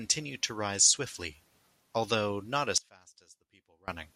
continued to rise swiftly, although not as running.